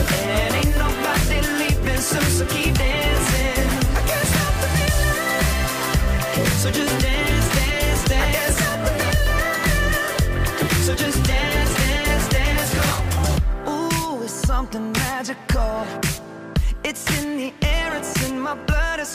something magical It's in the air, it's in my blood, it's